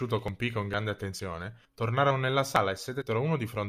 compì con grande attenzione, tornarono nella sala e sedettero uno di fronte